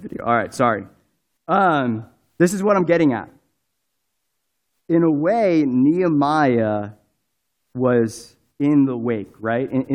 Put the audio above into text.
video. All right, sorry. Um, this is what I'm getting at. In a way, Nehemiah was in the wake, right? In, in